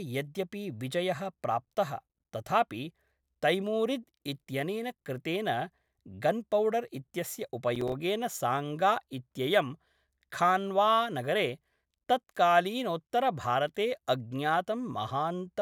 यद्यपि विजयः प्राप्तः तथापि तैमूरिद् इत्यनेन कृतेन गन्पौडर् इत्यस्य उपयोगेन साङ्गा इत्ययं खान्वानगरे तत्कालीनोत्तरभारते अज्ञातं महान्तं